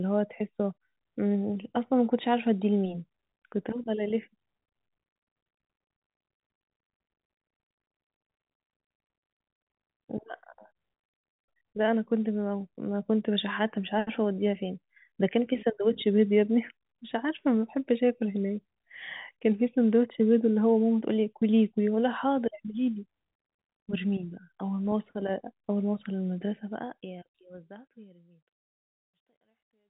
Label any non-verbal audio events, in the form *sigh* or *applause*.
اللي هو تحسه مم، اصلا ما كنتش عارفه اديه لمين كنت افضل الف ده انا كنت ما ما كنت بشحاتها مش عارفه اوديها فين ده كان في سندوتش بيض يا ابني *laughs* مش عارفه ما بحبش اكل هناك كان في سندوتش بيض اللي هو ماما تقول لي كليه كليه ولا حاضر اعملي وارميه بقى اول ما اوصل اول ما اوصل المدرسه بقى يا يا وزعته يا رميته مش طايقه ريحته يا